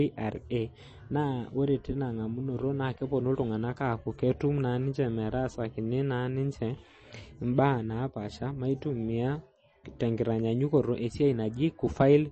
KRA. Naa wore tenia ngamunoto naa keponu iltunganak aaku ketum naa ninche metaasakini naa ninche imbaa naapaasha, maitumia tenkitanyanyukoto esiai naji ku file